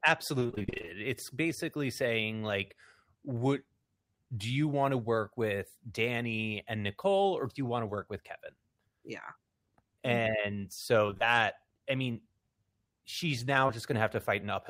absolutely did. It's basically saying like, would do you want to work with Danny and Nicole, or do you want to work with Kevin? Yeah. And so that, I mean, she's now just going to have to fight an uphill,